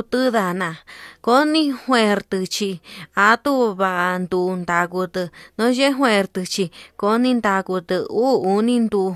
ndana, koni juertu chí atuu vandu kuan ndukutu nodi juertu ru chi koni ndakutu uu uni nduu,